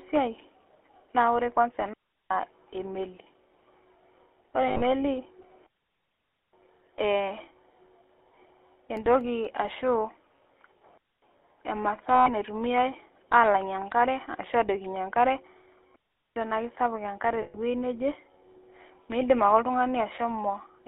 esiai naa ore kwanza ena naa emeli ore emeli eh entoki ashu emaasai naitumiae alangie enkare ashu adoikinyie enkare tenaa kisapuk enkare wueji neje midim ake oltungani ashomo